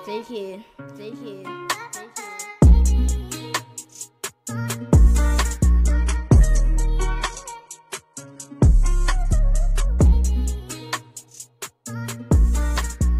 Stay kid. Stay kid. Stay kid.